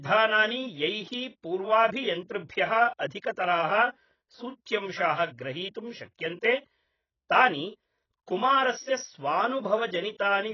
यैः पूर्वाभियन्तृभ्यः अधिकतराः सूच्यंशाः ग्रहीतुं शक्यन्ते तानि कुमारस्य स्वानुभवजनितानि